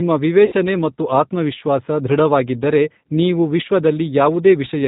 ನಿಮ್ಮ ವಿವೇಚನೆ ಮತ್ತು ಆತ್ಮವಿಶ್ವಾಸ ಧೃಡವಾಗಿದ್ದರೆ ನೀವು ವಿಶ್ವದಲ್ಲಿ ಯಾವುದೇ ವಿಷಯಕ್ಕೆ